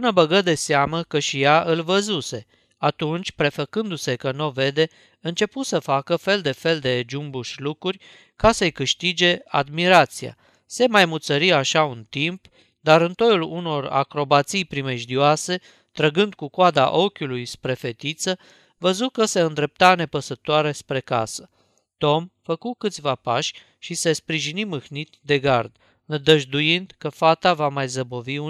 băgă de seamă că și ea îl văzuse – atunci, prefăcându-se că nu o vede, începu să facă fel de fel de giumbuși lucruri ca să-i câștige admirația. Se mai muțări așa un timp, dar în toiul unor acrobații primejdioase, trăgând cu coada ochiului spre fetiță, văzu că se îndrepta nepăsătoare spre casă. Tom făcu câțiva pași și se sprijini mâhnit de gard, nădăjduind că fata va mai zăbovi un